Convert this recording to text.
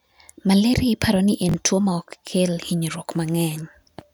malaria iparo ni en tuo ma ok kel hinyruok mang'eny